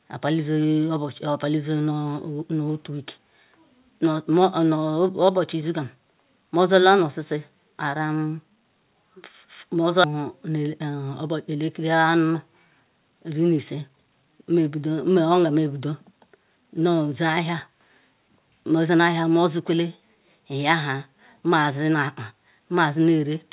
abalizo ye obuchi abalizo nu otu week, no no obuchi izikan mozula nu oshishi arounu elekiri ano Irineise obu nka meyeobido na zhen ahia mozule ahia mozukwele nyehaye nmazi akpa nmazi neri